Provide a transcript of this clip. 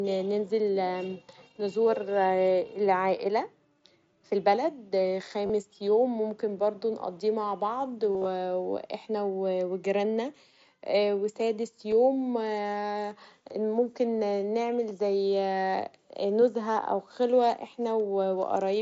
ننزل نزور العائله في البلد خامس يوم ممكن برضو نقضيه مع بعض احنا و جيرانا سادس يوم ممكن نعمل زي نزهه او خلوه احنا و قرايبنا